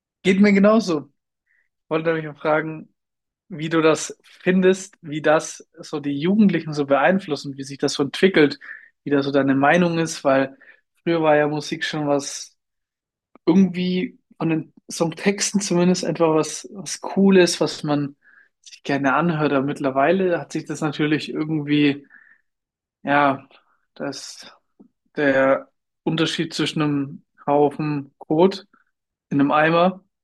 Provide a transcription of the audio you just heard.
geht mir genauso. Wollte mich mal fragen, wie du das findest, wie das so die Jugendlichen so beeinflusst und wie sich das so entwickelt, wie da so deine Meinung ist, weil früher war ja Musik schon was irgendwie von den Songtexten zumindest etwa was, was Cooles, was man sich gerne anhört, aber mittlerweile hat sich das natürlich irgendwie, ja, dass der Unterschied zwischen einem Haufen Kot in einem Eimer